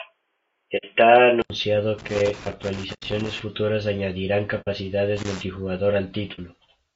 Está anunciado que actualizaciones futuras añadirán capacidades multijugador al título.